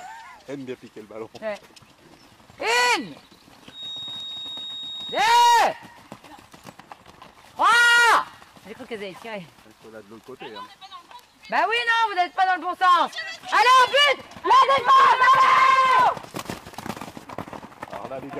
elle aime bien piquer le ballon. Ouais. Une Deux Trois J'ai cru qu'elles allaient tirer. Elles sont là de l'autre côté. Hein. Bah oui, non, vous n'êtes pas dans le bon sens. Allez, en but La défense, allez Alors là, les